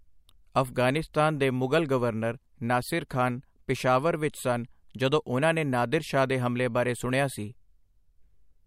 ਅਫ਼ਗ਼ਾਨਿਸਤਾਨ ਦੇ ਮੁਗ਼ਲ ਗਵਰਨਰ ਨਾਸਿਰ ਖ਼ਾਨ ਪਿਸ਼ਾਵਰ ਵਿੱਚ ਸਨ ਜਦੋਂ ਉਹਨਾਂ ਨੇ ਨਾਦਿਰ ਸ਼ਾਹ ਦੇ ਹਮਲੇ ਬਾਰੇ ਸੁਣਿਆ ਸੀ।